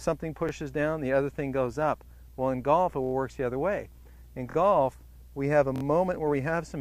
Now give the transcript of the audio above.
something pushes down, the other thing goes up. Well, in golf, it works the other way. In golf, we have a moment where we have some